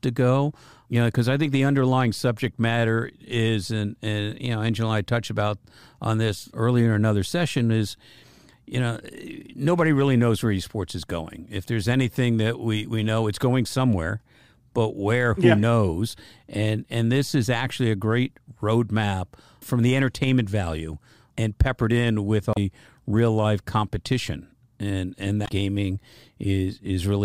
to go. You know, because I think the underlying subject matter is, and, and you know, Angela and I touched about on this earlier in another session is, you know, nobody really knows where esports is going. If there's anything that we, we know, it's going somewhere, but where, who yeah. knows? And and this is actually a great roadmap from the entertainment value and peppered in with the real life competition and and gaming is is really